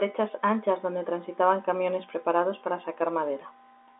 brechas anchas donde transitaban camiones preparados para sacar madera.